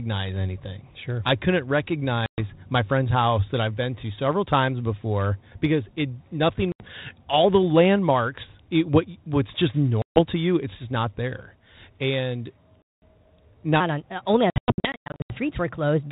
recognize anything. Sure, I couldn't recognize my friend's house that I've been to several times before because it nothing, all the landmarks, it, what what's just normal to you, it's just not there, and not on uh, only on top of that now the streets were closed